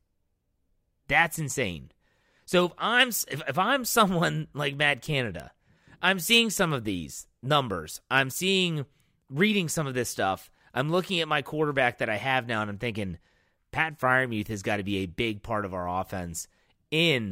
That's insane. So if I'm if, I'm someone like Matt Canada, I'm seeing some of these numbers. I'm seeing reading some of this stuff, I'm looking at my quarterback that I have now and I'm thinking, Pat Freiermuth has got to be a big part of our offense in